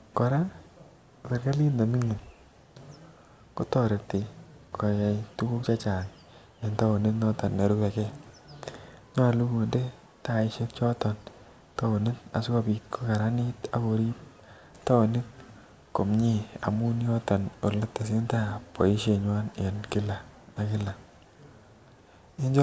kora serkalit nemingin kotoreti ko yai tuguk chechang en taonit noton nerube ge nyolu taisiek taonit asi kobit ko karanit ak korib taonit komie amun yoton Ole tesentai boisienywa en kila ak kila en